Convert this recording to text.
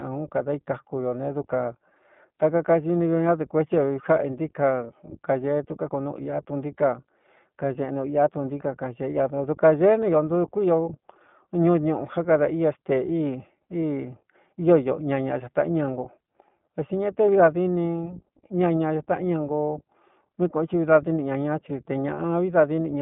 áun kada í káku ño ne dukān taka kañini ño ñádɨ̄ꞌɨ kuetsí é vi fáꞌ i ntí ka kañee tuká kunúu iꞌá tuntí ka kañeꞌnu iꞌá tun ntí ka kaee iadn dukān ñeé ne iō ntukú io ñu ñuꞌu já kada i éste íi í ío io ña ñaꞌa ca taꞌ ña ngo ve tsi ñaꞌa te vií dadini ña ñaꞌ ca taꞌa iña ngo mí kuēꞌin ti vií dadîni ña ñá ci te ñāꞌa vií dadíni ña